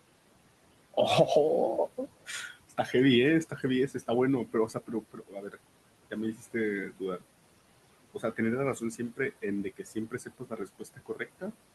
¡Oh! Está heavy, ¿eh? Está heavy, ese, está bueno, pero, o sea, pero, pero, a ver, ya me hiciste dudar. O sea, tener la razón siempre en de que siempre sepas la respuesta correcta